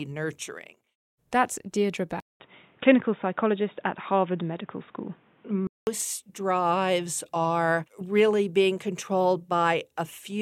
nurturing. That's Deirdre Barrett, clinical psychologist at Harvard Medical School most drives are really being controlled by a few